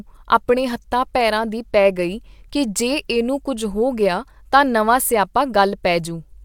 ਆਪਣੇ ਹੱਥਾਂ ਪੇਰਾਂ ਦੀ ਪੇ ਗਈ ਕੀ ਜੇ ਇਹਨੂੰ ਕੁੱਝ ਹੋ ਗਿਆ ਤਾਂ ਨਵਾ ਸਿਆਪਾ ਗਲ ਪੇ ਜੂ.